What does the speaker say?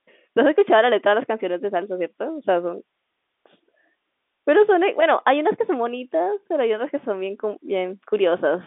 no has escuchado la letra de las canciones de salsa, cierto? O sea, son Pero son, eh, bueno, hay unas que son bonitas, pero hay otras que son bien, cu- bien curiosas,